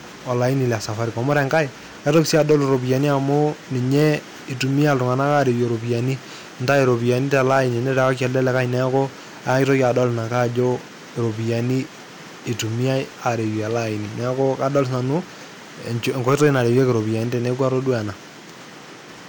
olaini le safaricom. Ore enkae kaitoki sii adol iropiani amu ninye itumia iltung'anak arewie iropiani, intayu iropiani tele aini nirewaki elde likai. Neeku aitoki adol ina ake ajo iropiani itumiai arewie ele aini, neeku kadol sinanu enkoitoi narewueki iropiani teneeku atodua ena.